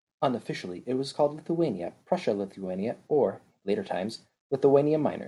Unofficially it was called Lithuania, Prussian Lithuania, or, in later times, also Lithuania Minor.